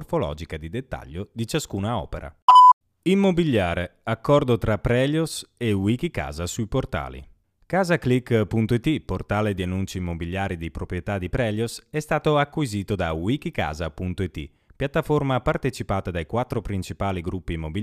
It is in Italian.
morfologica di dettaglio di ciascuna opera. Immobiliare, accordo tra Prelios e Wikicasa sui portali. Casaclick.it, portale di annunci immobiliari di proprietà di Prelios, è stato acquisito da Wikicasa.it, piattaforma partecipata dai quattro principali gruppi immobiliari